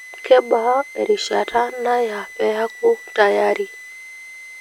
kebaa erishata naya peeiyuku tayari